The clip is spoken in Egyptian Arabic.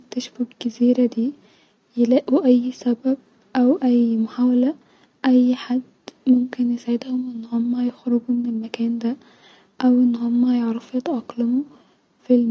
يكتشفو الجزيره دي يلاقو اي سبب او اي محاوله او اي حد:ممكن يساعدهم ان هما يخرجو من المكان دا-او ان هما يعرفو يتأقلمو في